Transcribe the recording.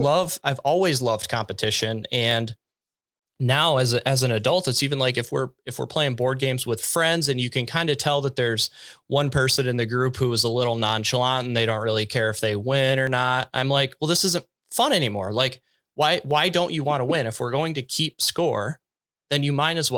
love, I've always loved competition. And now as, a, as an adult, it's even like if we're, if we're playing board games with friends and you can kind of tell that there's one person in the group who is a little nonchalant and they don't really care if they win or not. I'm like, well, this isn't fun anymore. Like why, why don't you want to win? If we're going to keep score, then you might as